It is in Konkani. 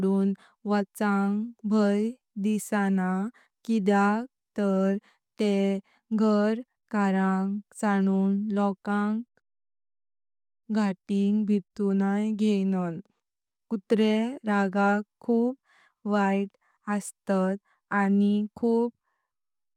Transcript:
सोडून वचांग भाई दिसाना किद्याक तार तेह घर कारंग सानून लोकांक गती भीतूनुई घेणात। कुत्रे रागाक खूंप वैत अस्तात आनि खूंप